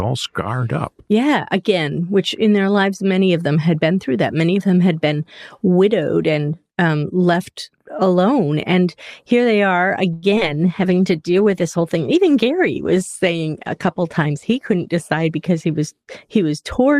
all scarred up. Yeah, again, which in their lives, many of them had been through that. Many of them had been widowed and um, left alone. And here they are again having to deal with this whole thing. Even Gary was saying a couple times he couldn't decide because he was he was tortured.